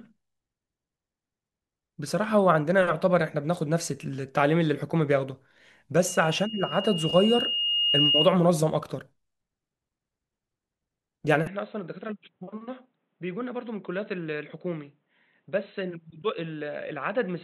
بصراحة هو عندنا يعتبر إحنا بناخد نفس التعليم اللي الحكومة بياخده بس عشان العدد صغير الموضوع منظم أكتر يعني احنا اصلا الدكاتره اللي بيشرحولنا بيجونا برضو من الكليات ال- الحكومي بس الموضوع ال- العدد